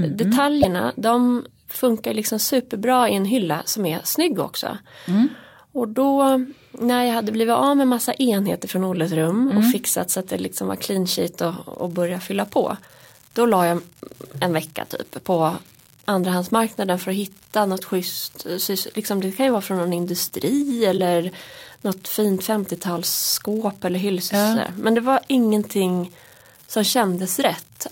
mm. detaljerna de funkar liksom superbra i en hylla som är snygg också. Mm. Och då när jag hade blivit av med massa enheter från Olles rum mm. och fixat så att det liksom var clean sheet och, och börja fylla på. Då la jag en vecka typ på andrahandsmarknaden för att hitta något schysst. Liksom, det kan ju vara från någon industri eller något fint 50-talsskåp eller hylsor. Ja. Men det var ingenting som kändes rätt.